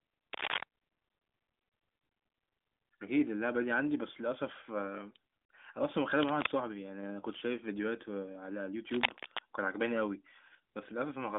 اكيد اللعبه دي عندي بس للاسف آه، انا اصلا واخدها مع واحد صاحبي يعني انا كنت شايف فيديوهات آه، على اليوتيوب كان عجباني قوي بس للاسف ما